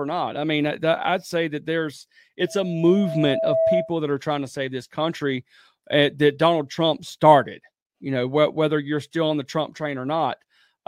or not. I mean, I'd say that there's it's a movement of people that are trying to save this country uh, that Donald Trump started. You know, wh- whether you're still on the Trump train or not,